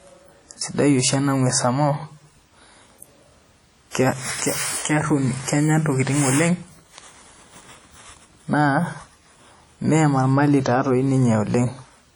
sidai oshi ena ng'ues amu Kenya ntokitin oleng naa mee marmali oleng